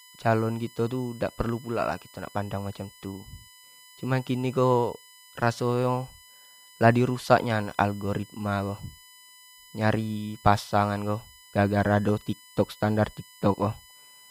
calon kito tu dak perlu pula kito pandang macam tu, cuman kini ko raso nyo lah di rusak nian algoritma ko, nyari pasangan ko, gara-gara ado tiktok, standar tiktok ko